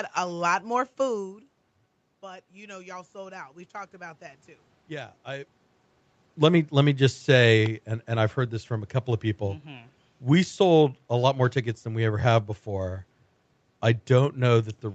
a lot more food, but you know, y'all sold out. We've talked about that too. Yeah, I let me let me just say, and, and I've heard this from a couple of people. Mm-hmm. We sold a lot more tickets than we ever have before. I don't know that the